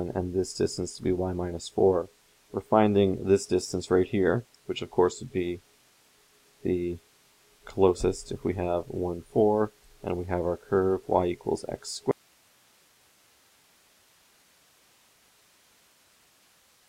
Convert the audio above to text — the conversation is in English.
and this distance to be y minus 4, we're finding this distance right here, which of course would be the closest if we have 1, 4, and we have our curve y equals x squared,